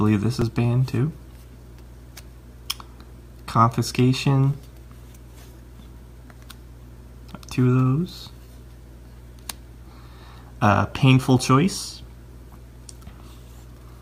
believe this is banned too. Confiscation, two of those. Uh, painful Choice,